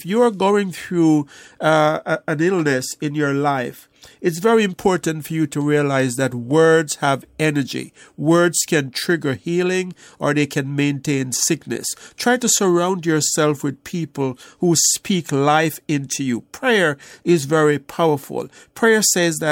you are going through uh, an illness in your life, it's very important for you to realize that words have energy. Words can trigger healing or they can maintain sickness. Try to surround yourself with people who speak life into you. Prayer is very powerful. Prayer says that